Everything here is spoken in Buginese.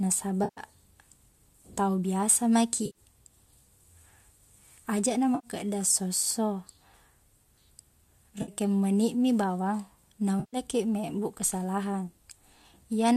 Nasabaq, tau biasa makiq. Ajaqna makkeda essosso, rekeng menitmi bawang, naullekiq mebbuq kesalahan. Iyena